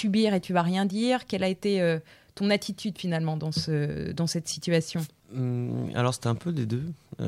subir et tu vas rien dire Quelle a été ton attitude finalement dans, ce, dans cette situation hum, alors c'était un peu des deux.